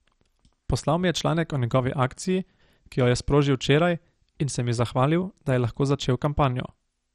Poslal mi je članek o njegovi akciji, ki jo je sprožil včeraj, in se mi zahvalil, da je lahko začel kampanjo.